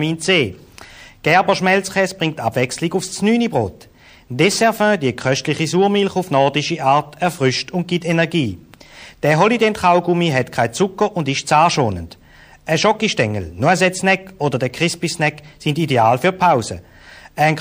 C. Gerber Schmelzkäse bringt Abwechslung aufs Znüni-Brot. Dessertfin, die köstliche Surmilch auf nordische Art, erfrischt und gibt Energie. Der Holiday-Traugummi hat keinen Zucker und ist zahnschonend. Ein Schokostängel, nur ein Snack oder der Crispy-Snack sind ideal für Pause. Ein